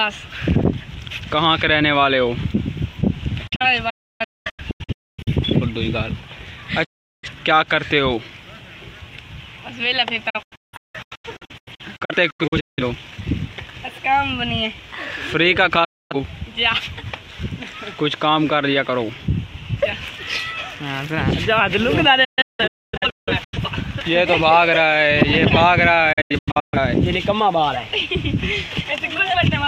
नवास कहाँ के रहने वाले हो बंदा क्या करते हो बस वेला करते क्यों कुछ नहीं हो बस काम बनी है फ्री का खाते कुछ काम कर लिया करो हाँ, ये तो भाग रहा है ये भाग रहा है ये भाग रहा है ये निकम्मा भाग है